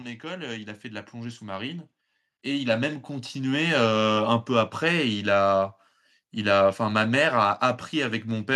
école, euh, il a fait de la plongée sous-marine. Et il a même continué euh, un peu après. Il a il a, enfin, ma mère a appris avec mon père